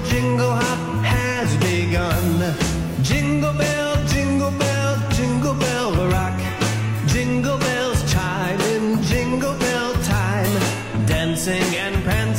jingle hop has begun. Jingle bell, jingle bell, jingle bell rock. Jingle bells chime in jingle bell time, dancing and